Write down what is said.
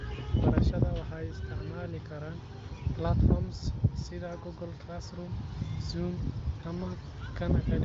barayaasha waxay isticmaali karaan platforms sida Google Classroom, Zoom ama